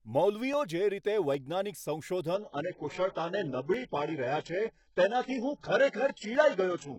મૌલવીઓ જે રીતે વૈજ્ઞાનિક સંશોધન અને કુશળતાને નબળી પાડી રહ્યા છે, તેનાથી હું ખરેખર ચિડાઈ ગયો છું.